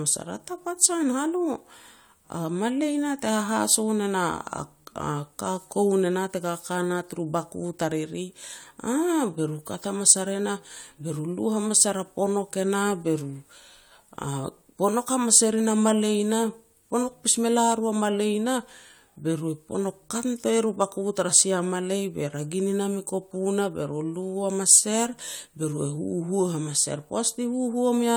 hamas ar. "A tapajan halo, a malei nah te hahaso ne na a-a ka koun e nah te kaka na taru baku tariri." "Aah." Be ru kat hamas ar e nah, be ru e lu er a ponok e nah be e ponok hamas e rin a malei nah. Ponok pis mela ru a malei nah, be ru ponok kat nitoi er baku tara sia malei be ragin ni nam i kopu nah, be ru e lu hamas er, be ru e huhua hamas er. Poaj ti huhua mea